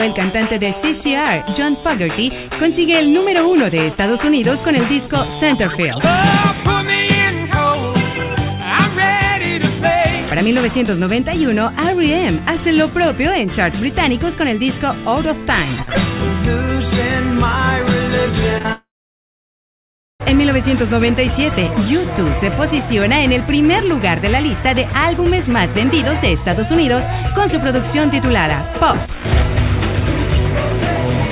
el cantante de CCR, John Fogerty, consigue el número uno de Estados Unidos con el disco Centerfield. Para 1991, R.E.M. hace lo propio en charts británicos con el disco Out of Time. en 1997, YouTube se posiciona en el primer lugar de la lista de álbumes más vendidos de Estados Unidos con su producción titulada Pop.